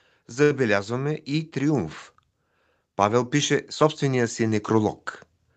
забелязваме и триумф. Павел пише собствения си некролог.